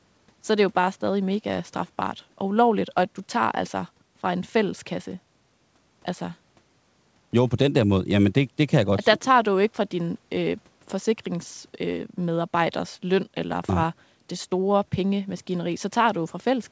Så er det jo bare stadig mega strafbart og ulovligt, og at du tager altså fra en fælleskasse. Altså. Jo, på den der måde. Jamen, det, det kan jeg godt Der tager du jo ikke fra din øh, forsikringsmedarbejders øh, løn eller fra Nej. det store pengemaskineri. Så tager du fra fælleskassen,